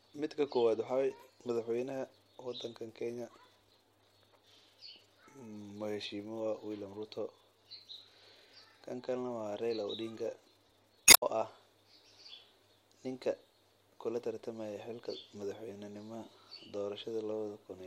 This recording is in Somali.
Midka ku waad madax waynaha waddan kan keenya. Mheshimiwa William Ruto? Kankale na wa Raila Odinga? ah, ninka kula tirtamay xilkas. Madaxweyne nima? Doorashada